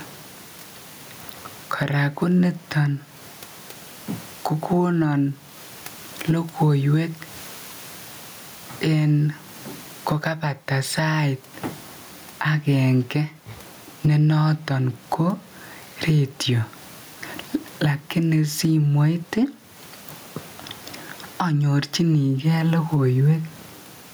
koraa koniton kogonon logoiweek en kogabata sait agenge ne noton ko ratyoo lakini simoit iih anyorchinigee logoiwek